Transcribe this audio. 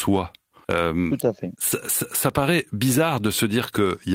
soi. Euh, Tout à fait. Ça, paraît bizarre de se dire qu'il y